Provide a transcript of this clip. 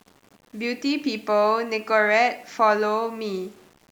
Beauty People Nicorette Follow Me